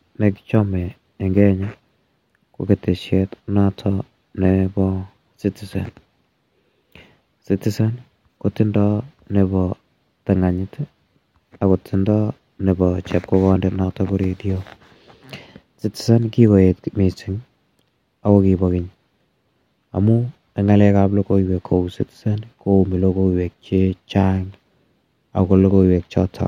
ne kichame eng' Kenya ko keteshet notok nepo Citizen. Citizen kotindai nepo tang'anyit i, ako tindai nepo chepkokondet notok ko redio. Citizen kikoet missing' ako kipa keny amu eng' ng'alek ap logoiwek kou Citizen koumi logoiwek che chang' chotok ako logoiwek chotok